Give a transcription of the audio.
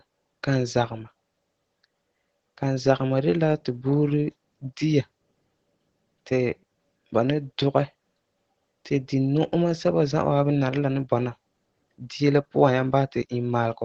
kanzagema. Kanzagema de la tu buuri dia ti ba ni dugɛ, ti di-nu'uma sɛba za'a waabi nari la ni bɔna dia la puan, wan nyaŋɛ basɛ ti immaalegɔ